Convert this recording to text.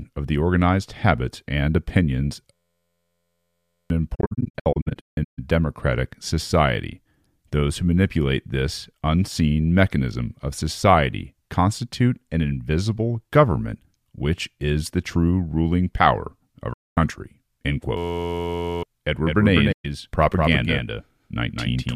of the organized habits and opinions important element in a democratic society. Those who manipulate this unseen mechanism of society constitute an invisible government, which is the true ruling power of country. End quote. Edward Bernays' Propaganda, 1928.